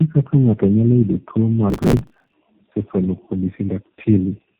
kaka ng'ato nyalo yudo tuo mar Greig cephalopolysyndactyly?